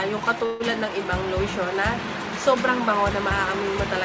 yung katulad ng ibang lotion na sobrang bango na maaamoy mo talaga